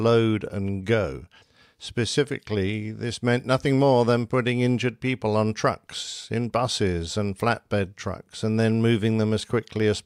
load and go. Specifically, this meant nothing more than putting injured people on trucks, in buses and flatbed trucks, and then moving them as quickly as